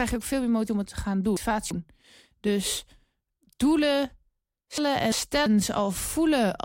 je ook veel meer motivatie om het te gaan doen. Dus doelen stellen en ze al voelen